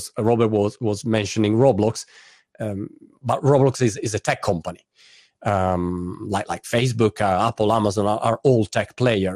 Robert was was mentioning Roblox, um, but Roblox is, is a tech company. Um, like like Facebook, uh, Apple, Amazon are, are, all tech players.